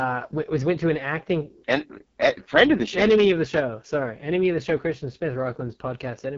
uh, was went to an acting and friend of the show, enemy of the show. Sorry, enemy of the show, Christian Smith, Rockland's podcast